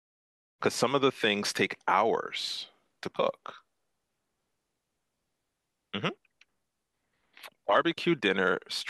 dinner? Because some of the things take hours to cook. hmm Barbecue dinner,